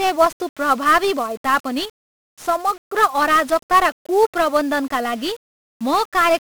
विषयवस्तु प्रभावी भए तापनि समग्र अराजकता र कुप्रबन्धनका लागि म